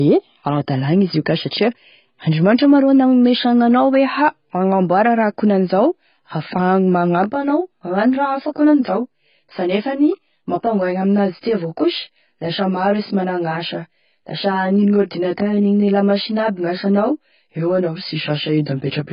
Ae ara-dalagny izy io ka satria Andriamanitra ma ro nagnome e saigny anao hoe a magnamboara raha akonan'izao, hafahagny manampy anao magnano raha hafa akonan'izao, fa nefa ny mampangoiaigny amin'azy ity avao koa sa lasa maro e sy managny asa, lasa anine ordinateur anine la machine aby gn'asanao eo anao sy misy asa eo da mipetrapetraky